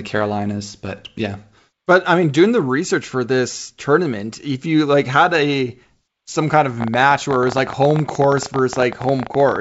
Carolinas, but yeah. But I mean, doing the research for this tournament, if you like had a some kind of match where it was like home course versus like home course,